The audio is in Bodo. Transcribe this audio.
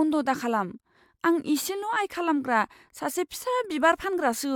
बन्द' दाखालाम। आं एसेल' आय खालामग्रा सासे फिसा बिबार फानग्रासो।